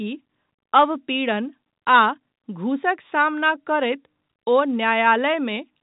अवपीड़न आ घूसक सामना करैत ओ न्यायालयमे